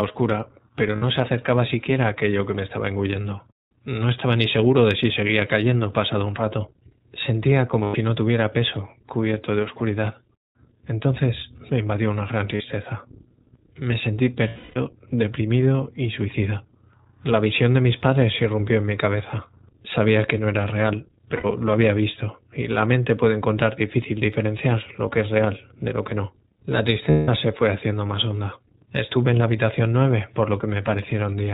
oscura, pero no se acercaba siquiera a aquello que me estaba engullendo. No estaba ni seguro de si seguía cayendo pasado un rato. Sentía como si no tuviera peso, cubierto de oscuridad. Entonces me invadió una gran tristeza. Me sentí perdido, deprimido y suicida. La visión de mis padres irrumpió en mi cabeza. Sabía que no era real, pero lo había visto, y la mente puede encontrar difícil diferenciar lo que es real de lo que no. La tristeza se fue haciendo más honda. Estuve en la habitación nueve por lo que me parecieron